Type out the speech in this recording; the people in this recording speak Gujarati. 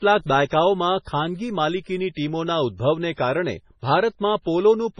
કેટલાક દાયકાઓમાં, ખાનગી માલિકીની ટીમોના ઉદભવને કારણે ભારતમાં પોલોનું